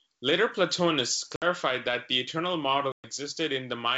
Later Platonists clarified that the eternal model existed in the mind